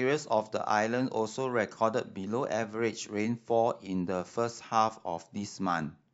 areas of the island also recorded below average rainfall in the first half of this month